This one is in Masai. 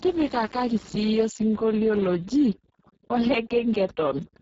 tikipika siyie osinkolio loji olegegetone